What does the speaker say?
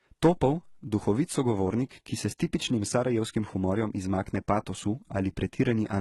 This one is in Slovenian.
Topel, duhovit sogovornik, ki se s tipičnim sarajevskim humorjem izmakne patosu ali pretirani